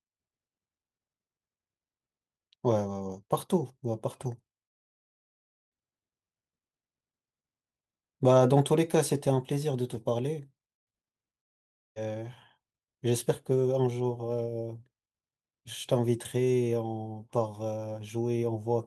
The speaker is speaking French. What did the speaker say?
Ouais, ouais, ouais. Partout, ouais, partout. Bah, dans tous les cas, c'était un plaisir de te parler euh, j'espère que un jour euh, je t'inviterai et on part euh, jouer, on voit